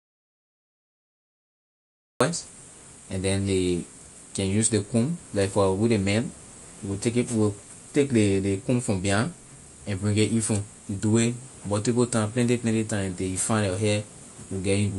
first and then ley can use ley comb like for we ley men we will take it we will take ley ley comb from behind and bring it in front we do it multiple time plenty plenty time until you find your hair to get in